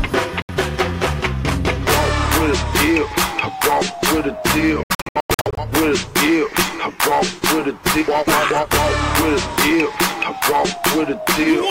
with a deal, walk walk with a deal. I walk with a deal, walk walk walk walk with a deal. I walk with a deal,